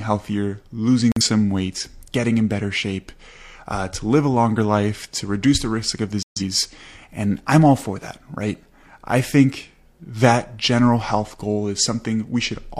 healthier, losing some weight, getting in better shape, uh, to live a longer life, to reduce the risk of disease. And I'm all for that, right? I think that general health goal is something we should